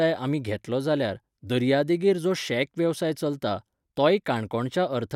जर आमी घेतलो जाल्यार, दर्या देगेर जो शॅक वेवसाय चलता, तोय काणकोणच्या